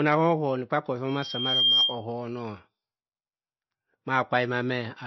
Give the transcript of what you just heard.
ose kwa aka osom asa ma ohono. Akwa yima